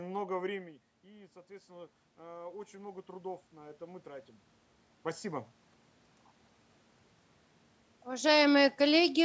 много времени и, соответственно, э, очень много трудов на это мы тратим. Спасибо. Уважаемые коллеги,